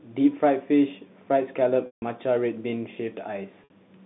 deep fried fish Fried Scallop matcha red bean shaved ice